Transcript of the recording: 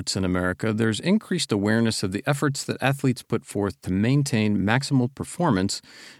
in America, there's increased awareness of the efforts that athletes put forth to maintain maximal performance